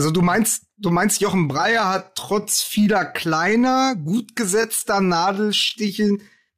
Also du meinst, du meinst, Jochen Breyer hat trotz vieler kleiner, gut gesetzter Nadelsticheln